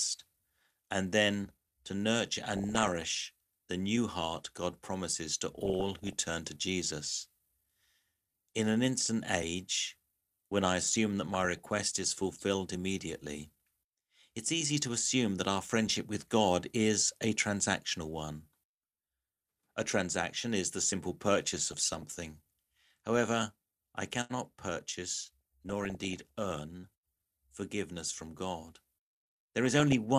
and then to nurture and nourish the new heart God promises to all who turn to Jesus. In an instant age, when I assume that my request is fulfilled immediately, it's easy to assume that our friendship with God is a transactional one. A transaction is the simple purchase of something. However, I cannot purchase, nor indeed earn, forgiveness from God. There is only